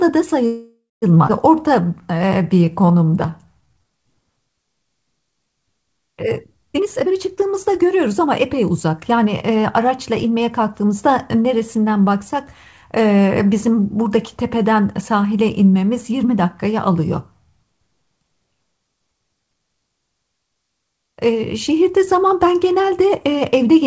da sayılmaz. orta e, bir konumda. E, Deniz e, böyle çıktığımızda görüyoruz ama epey uzak. Yani e, araçla inmeye kalktığımızda neresinden baksak e, bizim buradaki tepeden sahile inmemiz 20 dakikayı alıyor. Ee, şehirde zaman ben genelde e, evde